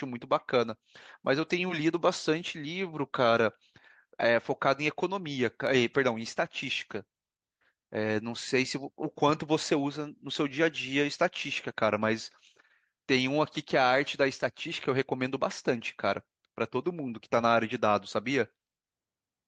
muito bacana. Mas eu tenho lido bastante livro, cara é, focado em economia, ca- eh, perdão, em estatística. É, não sei se vo- o quanto você usa no seu dia a dia estatística, cara, mas tem um aqui que é a arte da estatística, eu recomendo bastante, cara, pra todo mundo que tá na área de dados, sabia?